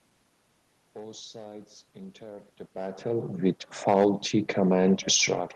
Both sides entered the battle with faulty command